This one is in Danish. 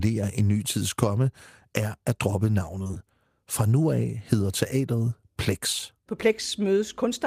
signalere en ny tids komme, er at droppe navnet. Fra nu af hedder teateret Plex. På Plex mødes kunstarterne,